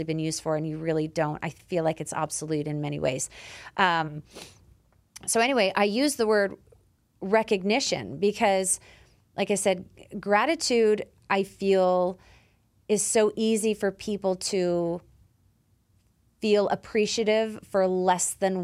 been used for and you really don't i feel like it's obsolete in many ways um, so anyway, I use the word recognition because, like I said, gratitude, I feel, is so easy for people to feel appreciative for less than